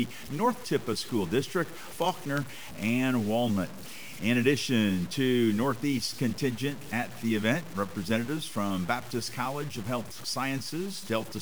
the North Tippah School District, Falkner and Walnut. In addition to Northeast contingent at the event, representatives from Baptist College of Health Sciences, Delta